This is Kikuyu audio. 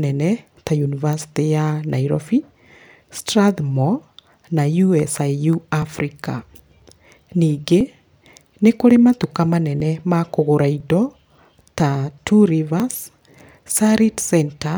manene, ta University yaNairobi, Strathmore, na USIU Africa. Ningĩ, nĩ kũrĩ matuka manene ma kũgũra indo ta Two Rivers, Sarit Centre,